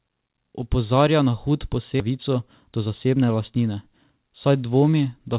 Opozarja na hud poseg pravico do zasebne lastnine, saj dvomi, da